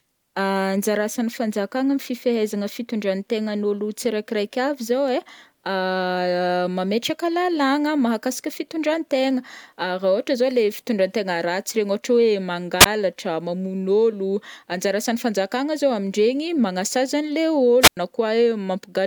Anjara asan'ny fanjakagna amin' fifehezagna tegnan'ôlo tsiraikiraiky avy zao ai, mametraka lalàgna mahakasika fitondrantegna, raha ohatra zao leha fitondrantegna ratsy regny ohatra hoe mangalatra, mamono ôlo, anjara asan'ny fanjakagna zao amindregny magnasazy an'ilay ôlo na koa hoe mampigadra